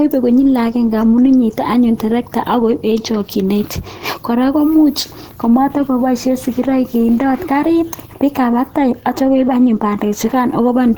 koibe konyil agenge amun inyit anyun tirekta akoib eng chokchinet. Kora komuch komate kobaishe sikiraik kindot karit biik ab batai achabe anyun bandechukan akuba